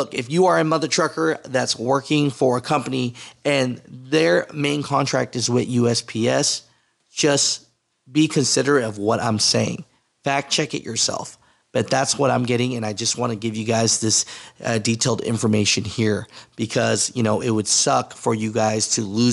look, if you are a mother trucker that's working for a company and their main contract is with USPS, just be considerate of what I'm saying. Fact check it yourself. But that's what I'm getting, and I just want to give you guys this uh, detailed information here because you know it would suck for you guys to lose